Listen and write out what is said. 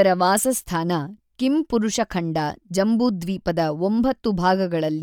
ವಾಸಸ್ಥಾನ ಕಿಂಪುರುಷಖಂಡ ಜಂಬೂದ್ವೀಪದ ಒಂಬತ್ತು ಭಾಗಗಳಲ್ಲಿ